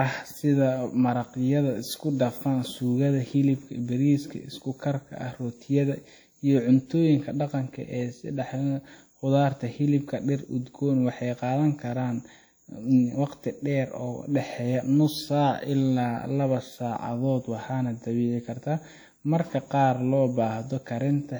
ah sida maraqyada iskudafan suugada, hilib baris iskukar ah rotiyada iyo cuntoyinka daqanka e sida qudarta hilibka dar udgoon waxay qadan karan waqti dher o u daxeeya nus saac ila laba sacadood waxan dabibi karta marka qar lobahdo karinta